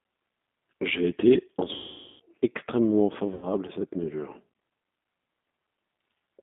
J’ai été, en son extrêmement favorable à cette mesure.